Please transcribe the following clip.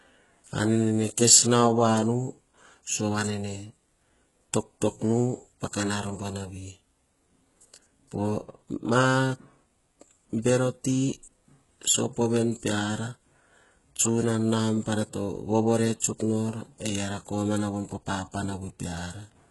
nene kes nao vaonu ane toktok pakain ar buanavi poh ma bero ti nabana tovovore tsuk nor oh papana peara